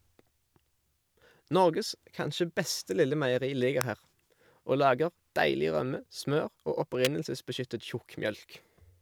Norges kanskje beste lille meieri ligger her, og lager deilig rømme, smør og opprinnelsesbeskyttet tjukkmjølk.